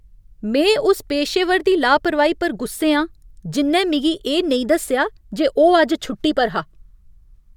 में उस पेशेवर दी लापरवाही पर गुस्से आं जि'न्नै मिगी एह् नेईं दस्सेआ जे ओह् अज्ज छुट्टी पर हा।